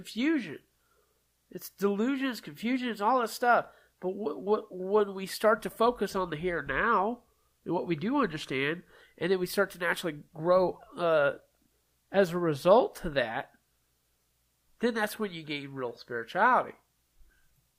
confusion. It's delusions, confusion, it's all that stuff. But what, what, when we start to focus on the here and now and what we do understand, and then we start to naturally grow uh, as a result to that, then that's when you gain real spirituality.